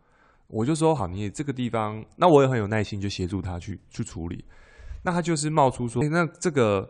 ？”我就说：“好，你这个地方，那我也很有耐心，就协助他去去处理。”那他就是冒出说哎，那这个